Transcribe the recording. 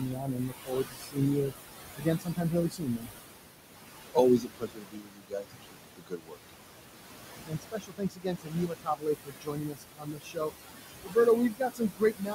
coming on, and look forward to seeing you again sometimes really soon, man. Always a pleasure to be with you guys and keep up the good work. And special thanks again to Nima Tavallaey for joining us on the show. Roberto, we've got some great